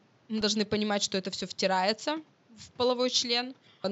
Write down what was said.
мы должны понимать, что это все втирается в половой член,